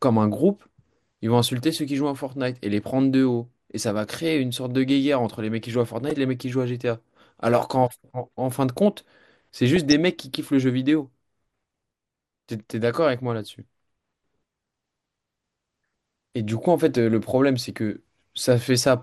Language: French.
comme un groupe, ils vont insulter ceux qui jouent à Fortnite et les prendre de haut. Et ça va créer une sorte de guéguerre entre les mecs qui jouent à Fortnite et les mecs qui jouent à GTA. Alors qu'en en, en fin de compte, c'est juste des mecs qui kiffent le jeu vidéo. T'es, t'es d'accord avec moi là-dessus? Et du coup, en fait, euh, le problème, c'est que ça fait ça